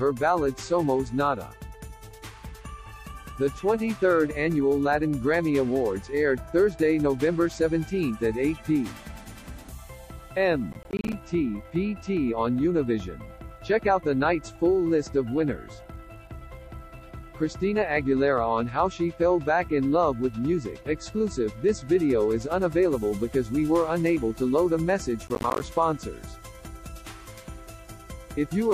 her ballad Somos Nada. The 23rd Annual Latin Grammy Awards aired Thursday, November 17 at 8 p.m. ET PT on Univision. Check out the night's full list of winners. Christina Aguilera on how she fell back in love with music. Exclusive, this video is unavailable because we were unable to load a message from our sponsors. If you